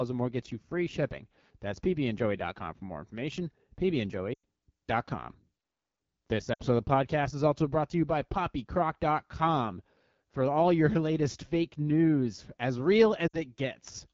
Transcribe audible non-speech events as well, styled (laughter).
or more gets you free shipping. That's pbandjoey.com for more information. pbandjoey.com. This episode of the podcast is also brought to you by poppycrock.com for all your (laughs) latest fake news, as real as it gets.